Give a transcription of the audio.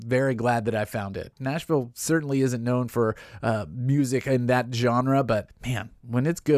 very glad that I found it. Nashville certainly isn't known for uh, music in that genre, but man, when it's